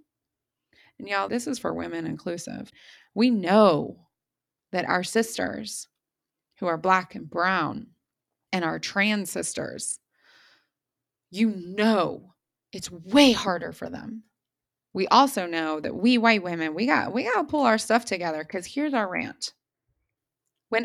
And y'all, this is for women inclusive. We know that our sisters who are black and brown and our trans sisters, you know it's way harder for them. We also know that we white women, we got we gotta pull our stuff together because here's our rant. When